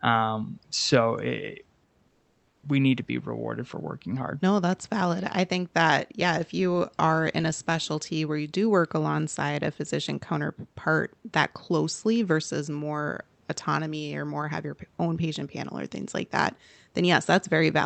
Um, so it, we need to be rewarded for working hard. No, that's valid. I think that, yeah, if you are in a specialty where you do work alongside a physician counterpart that closely versus more autonomy or more have your own patient panel or things like that, then yes, that's very valid,